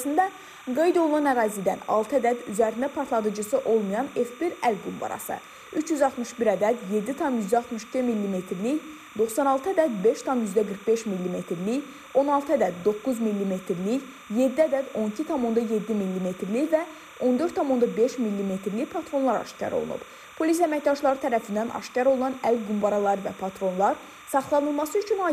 qeyd olunan ərazidən 6 ədəd ədəd üzərində partladıcısı olmayan F1 əl qumbarası, 361 ədəd 7,62 mm-lik, 96 ədəd 5,45 mm-lik, 16 ədəd 9 mm-lik, 7 ədəd 12,7 mm-lik və 14,5 mm-lik patronlar aşkar olunub. Polis əməkdaşları tərəfindən aşkar olunan əl qumbaraları və patronlar saxlanılması üçün